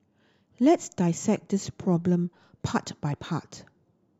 let's dissect this problem part by part